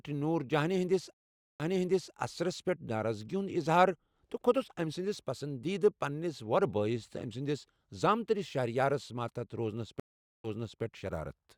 نوٗر جہانہِ ہِنٛدِس اثرس پٮ۪ٹھ ناراضگی ہُنٛد اِظہار تہٕ کھوٚتُس أمہِ سٕنٛدِس پسندیدٕ پنٛنِس وۄرٕ بٲیِس تہٕ أمہِ سٕنٛدِس زامتٕرِس شہریارس ماتحت روزنَس پٮ۪ٹھ شَرارت ۔